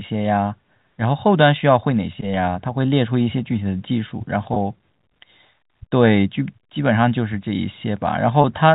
些呀，然后后端需要会哪些呀，它会列出一些具体的技术，然后对，基基本上就是这一些吧。然后它